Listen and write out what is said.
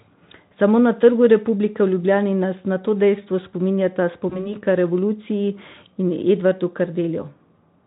Samo na Trgu republike v Ljubljani nas na to dejstvo spominjata spomenika revoluciji in Edvardu Kardelju.